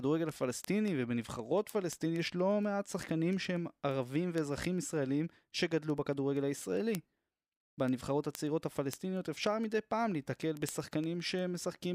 בכדורגל הפלסטיני ובנבחרות פלסטיני יש לא מעט שחקנים שהם ערבים ואזרחים ישראלים שגדלו בכדורגל הישראלי. בנבחרות הצעירות הפלסטיניות אפשר מדי פעם להיתקל בשחקנים שמשחקים